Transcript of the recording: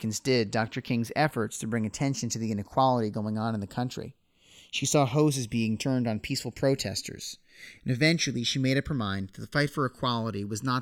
did, Dr. King's efforts to bring attention to the inequality going on in the country. She saw hoses being turned on peaceful protesters, and eventually she made up her mind that the fight for equality was not